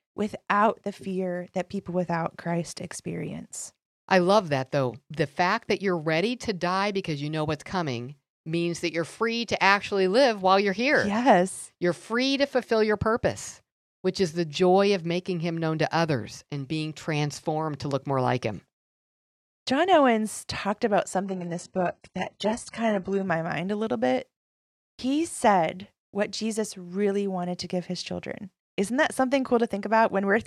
without the fear that people without Christ experience. I love that though. The fact that you're ready to die because you know what's coming means that you're free to actually live while you're here. Yes. You're free to fulfill your purpose, which is the joy of making him known to others and being transformed to look more like him. John Owens talked about something in this book that just kind of blew my mind a little bit. He said what Jesus really wanted to give his children. Isn't that something cool to think about when we're